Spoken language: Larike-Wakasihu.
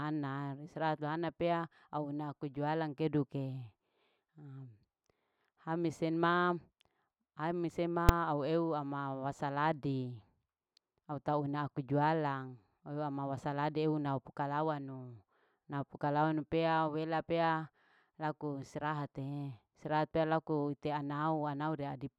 lohana istirahat lohana pea au una kujualan keduke. Hamis sin mam, hamise ma aueu ama wasaladi au ta una aku jualang au ama wasaladi inau pukalawa nu. inau pukalawa nu pea. wela pea laku istirahat te, istirahat pe laku te anau. anau dera di